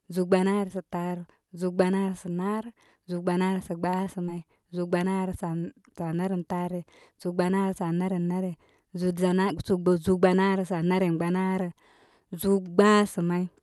zūū gbanarə sa taaru, zūūgbanarə sa narək, zugbarūgbanarə sa gbasamay. k zūūgbanarə ssa naren taare, zūūgbanarə sa narenare, zūūgbanarə sa anaren gbanarə, zūūgbasamay,